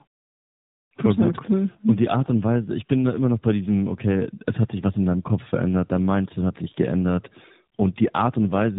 Voll Total gut. cool. Und die Art und Weise, ich bin da immer noch bei diesem, okay, es hat sich was in deinem Kopf verändert, dein Mindset hat sich geändert und die Art und Weise,